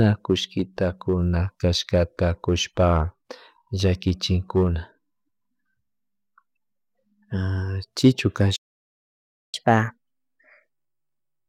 kullkina kuna kashakta kushpa llakichinkuna chichukashpa